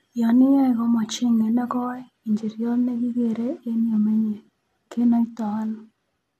Yoneyoe komochenge negoy ?injiryot nekigere eng yemenye kenoito ono?